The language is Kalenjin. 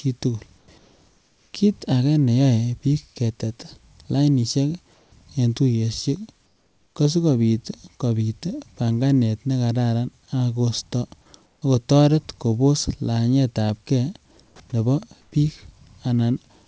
chi tugul. Kit age neyoe biik ketet lainishek en tuyoshek ii ko sikopit ii kopit panganet ne kararan ak kosto ak kotoret Kobos lanyetab gee nebo biik anan